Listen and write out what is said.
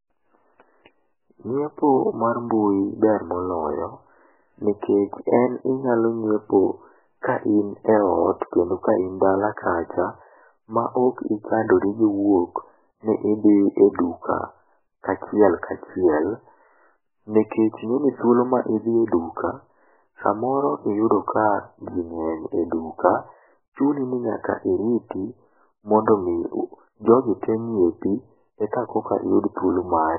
nyiepo mar mbui ber moloyo nikech en inyalo nyiepo ka in e ot kendo ka in dala kacha ma ok ichndori gi wuok ni idhi e duka kachiel kachiel ,nikech inegni thuolo ma dhi e duka, samoro iyudo ka ji ng'eny e duka, chuni ni nyaka iriti mondo mi jogi tee nyiepi eka iyud thuolo mari,